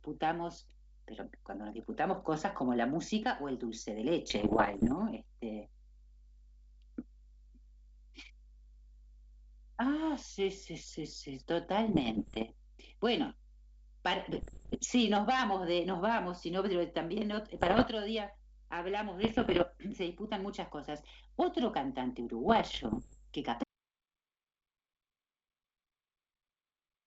disputamos, pero cuando nos disputamos cosas como la música o el dulce de leche, igual, ¿no? Este, Ah, sí, sí, sí, sí, totalmente. Bueno, para- sí, nos vamos de, nos vamos, sino pero también ot- para otro día hablamos de eso, pero se disputan muchas cosas. Otro cantante uruguayo que capaz